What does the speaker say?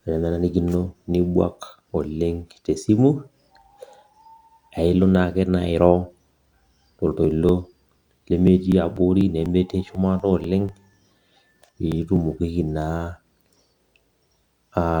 nemenarikino nibuak tesimu naa ilo naa ake airo toltoilo lemeyii abori nemetii shumata pee itumokiki naa